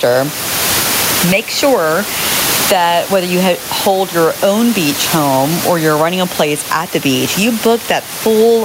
nester, make sure that whether you hold your own beach home or you're running a place at the beach, you book that full